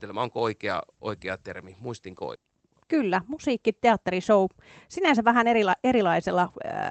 onko oikea, oikea termi? Muistinko Kyllä, musiikki, teatteri, show. Sinänsä vähän erila- erilaisella äh,